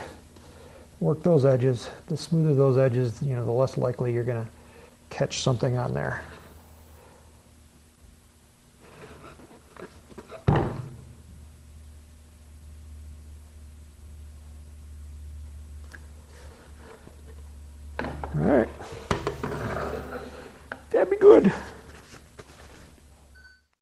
Work those edges. The smoother those edges, you know, the less likely you're going to catch something on there. All right. That'd be good.